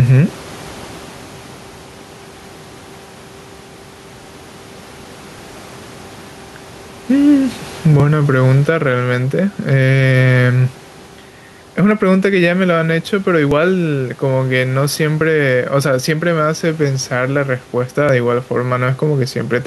Ujú. Mm, buena pregunta realmente. Es una pregunta que ya me lo han hecho, pero igual como que no siempre, o sea, siempre me hace pensar la respuesta de igual forma, no es como que siempre